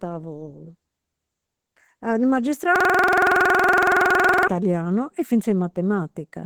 Frequentavo, me i' magistralis italiano e finzas in matematica.